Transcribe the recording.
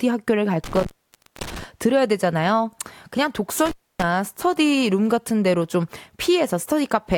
학교를 갈 들어야 되잖아요. 그냥 독서실이나 스터디 룸 같은 데로 좀 피해서, 스터디 카페,